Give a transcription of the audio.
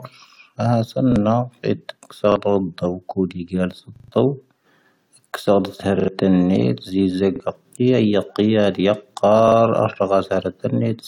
ⴰⵀⴰⵙⴰⵏ ⵏⴰⴼ ⵉⵜ. ⵇⵙⴰⴰⴷⵣⴰⵡ ⴽⵓⴷⵉⴳⵉⵍ ⵙⵓⵜⴰⵡ. ⵇⵙⴰⴰⴷⵣⴰⵀⴰⵔⴻⵜⵉⵏⵏⴰ ⵉⵜ. ⵜⵣⵉⵣⵉⴳⴰⴽⵉⴰ ⵢⴰⵇⵉⴰ ⵢⴰⵇⵇⴰⵔ. ⴰⵔⵔⴰⵇⴰⵙⴰⵀⴰⵔⴻⵜⵉⵏⵏⴰ